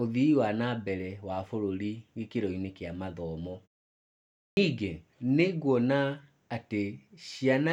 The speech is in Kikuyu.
ũthii wa na mbere wa bũrũri gĩkĩro-inĩ kĩa mathomo, nĩngĩ nĩnguona atĩ ciana